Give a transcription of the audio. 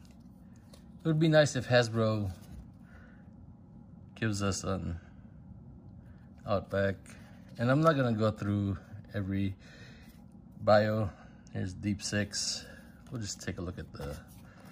It would be nice if Hasbro gives us an Outback. And I'm not gonna go through every bio. Here's Deep Six. We'll just take a look at the